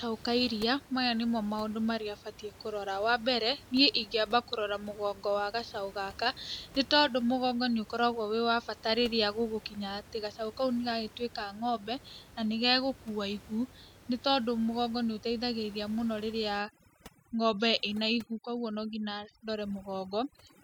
ka iria maya nĩmo maũndũ marĩa batiĩ kũrora: Wa mbere, niĩ ingĩamba kũrora mũgongo wa gacaũ gaka nĩ tondũ mũgongo nĩ ũkoragwo wĩ wa bata rĩrĩa gũgũkinya atĩ gacaũ kau nĩ gagĩtuĩka ng'ombe na nĩgegũkua ihu. Nĩ tondũ mũgongo nĩ ũteithagĩrĩria mũno rĩrĩa ng'ombe ina ihu. Koguo no nginya ndore mũgongo.